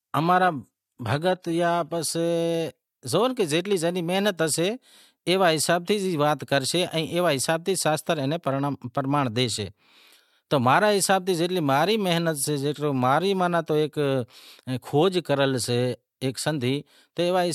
امارا بھگت یا پسے زو تاں جیتلی جیتلی محنت کرسے ایوا حساب سیں وات کرسے ان ایوا حساب سیں شاستر پرمانڑ ڈیشے، تو ماں رے حساب سیں زیتلی ماں ری محنت سے ماناں جیتلی ماں ری کھوج کریل سے تو اینے